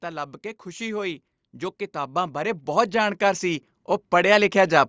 ਲੱਭ ਕੇ ਖੁਸ਼ੀ ਹੋਈ ਜੋ ਕਿਤਾਬਾਂ ਬਾਰੇ ਬਹੁਤ ਜਾਣਕਾਰ ਸੀ ਉਹ ਪੜ੍ਹਿਆ ਲਿਖਿਆ